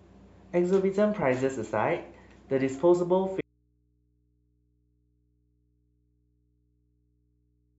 exorbitant prices aside the disposable